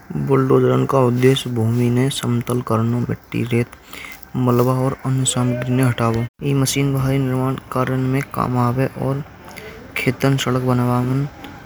उनका उद्देश्य भूमि को समतल करने में बुलडोजर का उपयोग और रेत को खानों से